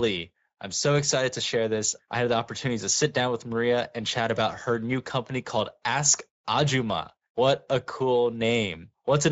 Lee. I'm so excited to share this. I had the opportunity to sit down with Maria and chat about her new company called Ask Ajumma. What a cool name. What's an